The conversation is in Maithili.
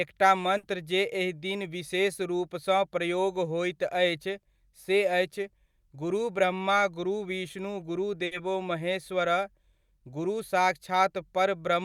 एकटा मन्त्र जे एहि दिन विशेष रूपसँ प्रयोग होइत अछि से अछि गुरु ब्रह्मा गुरु विष्णु गुरु देवो महेश्वर, गुरु साक्षात् परब्रह्म